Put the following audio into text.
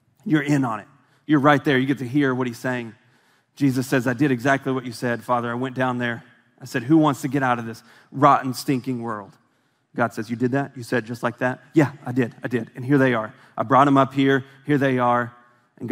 You're in on it. You're right there. You get to hear what he's saying. Jesus says, I did exactly what you said, Father. I went down there. I said, Who wants to get out of this rotten, stinking world? God says, You did that? You said just like that? Yeah, I did. I did. And here they are. I brought them up here. Here they are. And